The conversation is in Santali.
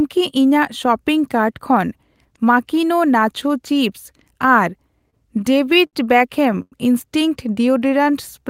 ᱠᱤ ᱤᱧᱟᱜ ᱥᱚᱯᱤᱝ ᱠᱟᱨᱴ ᱠᱷᱚᱱ ᱢᱟᱠᱤᱱᱳ ᱱᱟᱪᱦᱳ ᱪᱤᱯᱥ ᱟᱨ David Beckham instinct deodorant spray